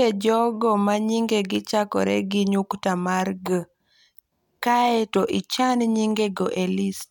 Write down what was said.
jogo ma nyingegi chakore gi nyukta mar G, kae to ichan nyingegi e list.